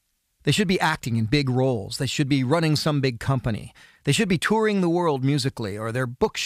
They should be acting in big roles. They should be running some big company. They should be touring the world musically, or their books